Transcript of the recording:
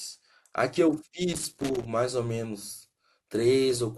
A que eu fiz por mais ou menos três ou